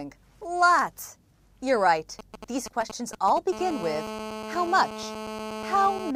Lots. You're right. These questions all begin with how much? How